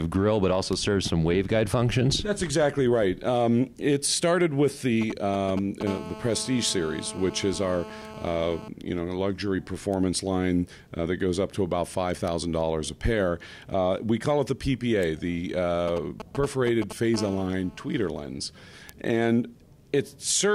grill, but also serves some waveguide functions. That's exactly right. Um, it started with the um, uh, the Prestige series, which is our uh, you know luxury performance line uh, that goes up to about five thousand dollars a pair. Uh, we call it the PPA, the perforated phase Alpha-Line tweeter lens. And it serves